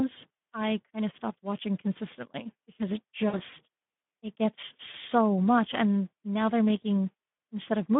Thanos, I kind of stopped watching consistently because it just it gets so much and now they're making instead of